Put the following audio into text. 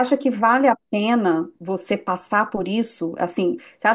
acha que vale a pena você passar por isso? Assim, você acha,